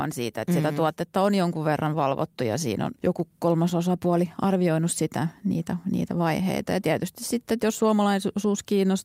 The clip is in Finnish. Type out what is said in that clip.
siitä, että mm-hmm. sitä mm. tuotetta on jonkun verran valvottu ja siinä on joku kolmas osapuoli arvioinut sitä, niitä, niitä vaiheita. Ja tietysti sitten, että jos suomalaisuus kiinnostaa,